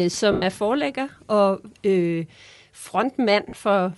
som er forlægger og øh, frontmand for